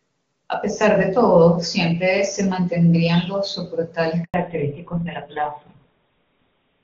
A pesar de todo, siempre se mantendrían los soportales característicos de la plaza.